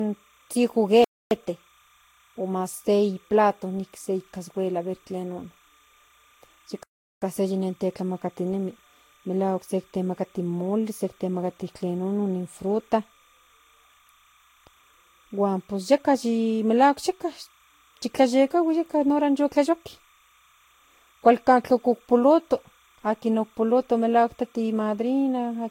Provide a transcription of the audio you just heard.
se jueguete o mas se i plato se cashuela aver tlen nono yeka se yinikintlakatinmi melahuak se tlamakati in moli se tlamakti tlen nono ni fruta huan pues yeka yi melahuak yeka yitlahuikahui yeka nin hora yu tlayoak kualkan okpuloto akin okpoluto melahua tati ni madrina